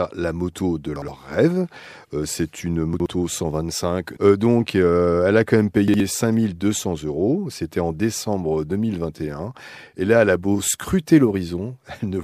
la moto de leur rêve, euh, c'est une moto 125, euh, donc elle a quand même payé 5200 euros, c'était en décembre 2021, et là elle a beau scruter l'horizon, elle ne